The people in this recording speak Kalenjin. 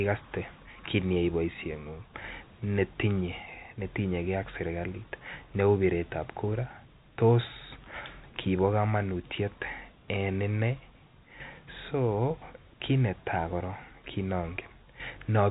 olekikaste kiniyai boishen ngun netinye gei ak serikalit beret tab Kura tos kibo komonutite en inai kit netai korong kit nongen